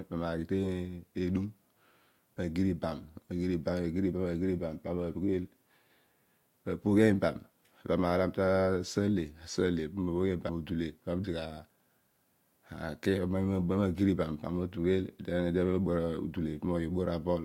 paun naghi tedum agir ibam. na gir ibam agir ibam paami narughed apoghia mibam ava maar lo ami tasa ale. ale abele paami digha aki. Ami na gir ibam paami na tugheel oghi obor aball